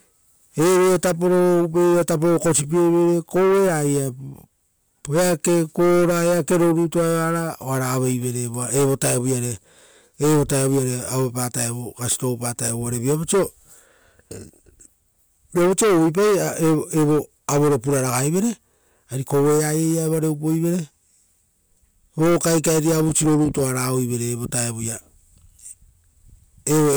Upeirara kosipiesia, ari kouea, eake kora, eakero rutu oara ouivere evo vtaiare upe kosipiepa vuta. Uvare viapau oisio uvuipai ra evo pitupituro pura ragaivere, ari koue a eira iria evoare upoivere. Oaravu rutu aue varu oara ouivere evo